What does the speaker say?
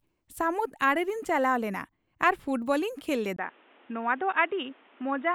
ᱥᱟᱢᱩᱫ ᱟᱲᱮ ᱨᱮᱧ ᱪᱟᱞᱟᱣ ᱞᱮᱱᱟ ᱟᱨ ᱯᱷᱩᱴᱵᱚᱞᱤᱧ ᱠᱷᱮᱞ ᱞᱮᱫᱟ ᱾ ᱱᱚᱶᱟ ᱫᱚ ᱟᱹᱰᱤ ᱢᱚᱡᱟ